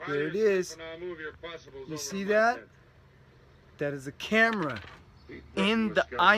There it is. You see that? That is a camera in the